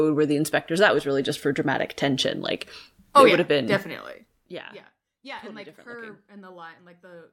where the inspectors that was really just for dramatic tension. Like oh, it would have been definitely. Yeah. Yeah yeah, totally and like her looking. and the line, like the